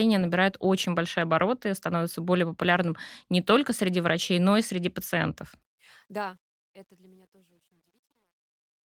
набирает очень большие обороты, становится более популярным не только среди врачей, но и среди пациентов. Да, это для меня тоже очень удивительно, ведь